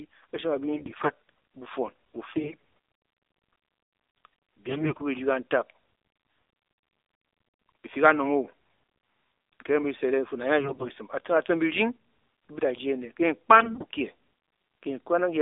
ashuam a-bi myin difid. bufuon bu fě btem mbi bi ku rdi kantag bi fe kanung o. nke bi mu bise deng bi fuu nang ye nang ye o-bua esim atciring atciring birding mbi bi da rdi+ene, kenkpan bukie. kenkpan